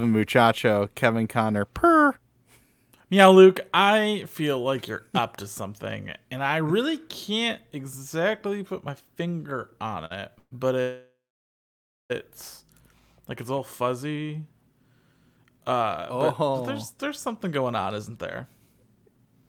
muchacho, Kevin Connor. Purr. Meow, Luke, I feel like you're up to something, and I really can't exactly put my finger on it, but it's like it's all fuzzy. Uh, oh, there's there's something going on, isn't there?